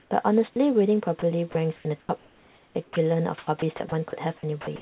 but honestly reading probably ranks in the top echelon of hobbies that one could have anyway